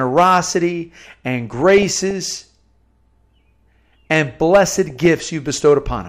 generosity and graces and blessed gifts you have bestowed upon